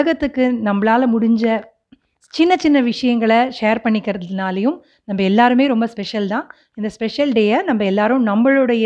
உலகத்துக்கு நம்மளால் முடிஞ்ச சின்ன சின்ன விஷயங்களை ஷேர் பண்ணிக்கிறதுனாலையும் நம்ம எல்லாருமே ரொம்ப ஸ்பெஷல் தான் இந்த ஸ்பெஷல் டேயை நம்ம எல்லாரும் நம்மளுடைய